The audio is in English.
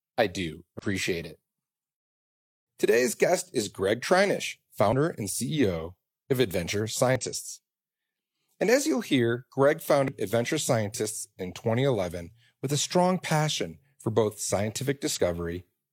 I do appreciate it. Today's guest is Gregg Treinish, founder and CEO of Adventure Scientists. And as you'll hear, Gregg founded Adventure Scientists in 2011 with a strong passion for both scientific discovery